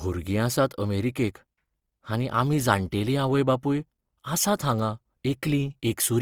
भुरगीं आसात अमेरिकेक, आनी आमी जाण्टेली आवय बापूय आसात हांगां एकलीं एकसुरीं!